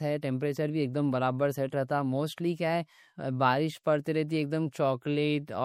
ہے، ٹیمپریچر بھی اکدام برابر سیٹ رہتا، موسٹلی کیا ہے بارش پڑتی رہتی۔ اکدام چاکلیٹ